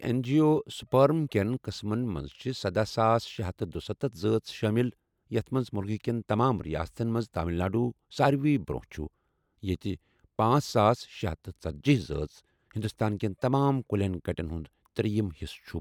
NGO سٕپرم کیٚن قٕسمن منٛز چھےٚ سدہَ ساس شے ہتھ تہٕ دُسَتتھ ذٲژٕ شٲمِل یَتھ منٛز مُلکہٕ کیٚن تمام رِیاستن منٛز تامِل ناڈوٗ ساروی برونہہ چُھ، ییٚتہِ پانژھ ساس شےہتھ تہٕ ژٔتجی ذٲژٕ ہِنٛدوستان کیٚن تمام کُلین کَٹٮ۪ن ہُنٛد ترٛیٚیِم حِصہٕ چُھ